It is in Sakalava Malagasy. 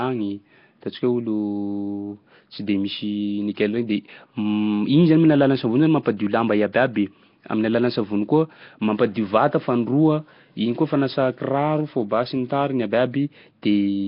vilagny, ataontsika hoe olo tsy de misy nickel regny de igny zany amin'ny alalan'ny savony iny zany mampadio lamba iabiaby; amin'ny alalan'ny savony koa mampadio vata fandroa, iny koa fanasà kiraro, fôbà, sy ny tariny abiaby de